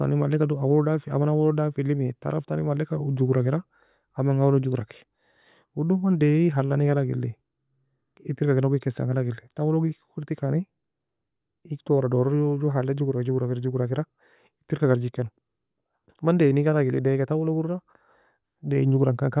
malaeka awolog aman owe log daffi elimi, taraftani maleka jograkera amanga awoelog gograke, udo man daie halane galag eli, ittirka ken okkikessan galag eli, tawoe log igka okir tekani ige toura dorog ju halaga jogra jogra kira, ittirka karjikeno. Man daieni galag eli, daiega tauelog ura, daieen jogrankan